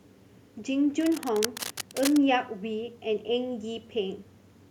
Jing Jun Hong Ng Yak Whee and Eng Yee Peng